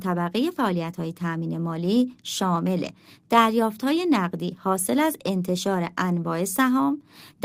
طبقه های تأمین مالی شامل های نقدی حاصل از انتشار انواع سهام